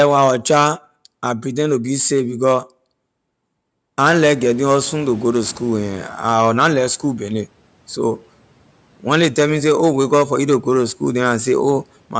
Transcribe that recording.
when I child I pretend to be sick because I na like getting up soon to go to school and I was na like school business so when ley tell me say oh wake up for you to go to school then I say oh